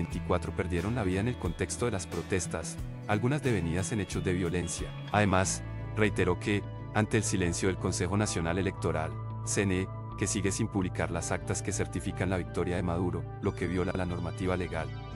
24 perdieron la vida en el contexto de las protestas, algunas devenidas en hechos de violencia. Además, reiteró que, ante el silencio del Consejo Nacional Electoral, CNE, que sigue sin publicar las actas que certifican la victoria de Maduro, lo que viola la normativa legal,